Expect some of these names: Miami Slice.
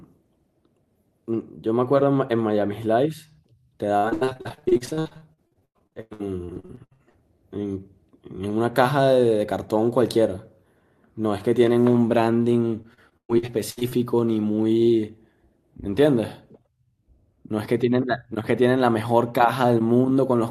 Mm, Yo me acuerdo en, Ma- en Miami Slice, te daban la- las pizzas en, en- en una caja de, de cartón cualquiera. No es que tienen un branding muy específico ni muy... ¿Me entiendes? No es que tienen la, no es que tienen la mejor caja del mundo con los